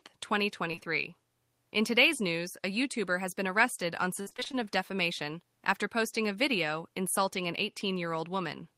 2023. In today's news, a YouTuber has been arrested on suspicion of defamation after posting a video insulting an 18 year old woman.